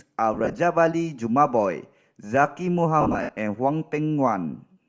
are Rajabali Jumabhoy Zaqy Mohamad and Hwang Peng Yuan